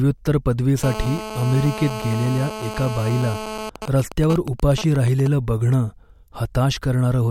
पदव्युत्तर पदवीसाठी अमेरिकेत गेलेल्या एका बाईला रस्त्यावर उपाशी राहिलेलं बघणं हताश करणारं